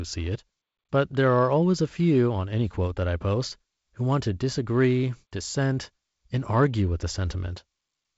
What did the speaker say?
see it, but there are always a few on any quote that I post who want to disagree, dissent, and argue with the sentiment.